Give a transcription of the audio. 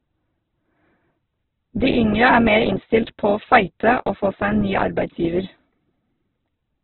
De yngre er mer innstilt på å fighte og få seg en ny arbeidsgiver.